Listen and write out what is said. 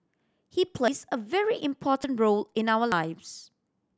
he plays a very important role in our lives